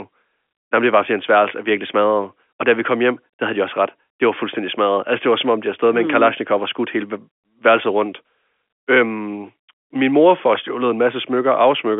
Jamen, det er bare, fordi hans værelse er virkelig smadret. Og da vi kom hjem, der havde de også ret. Det var fuldstændig smadret. Altså, det var som om, de havde stået med mm. en kalashnikov og skudt hele værelset rundt. Øhm, min mor får stjålet en masse smykker og afsmykker,